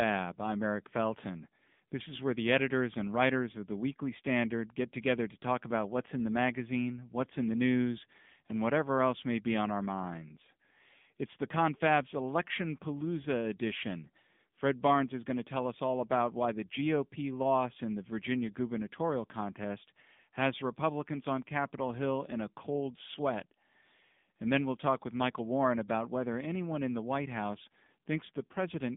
I'm Eric Felten. This is where the editors and writers of the Weekly Standard get together to talk about what's in the magazine, what's in the news, and whatever else may be on our minds. It's the Confab's Election Palooza edition. Fred Barnes is going to tell us all about why the GOP loss in the Virginia gubernatorial contest has Republicans on Capitol Hill in a cold sweat. And then we'll talk with Michael Warren about whether anyone in the White House thinks the president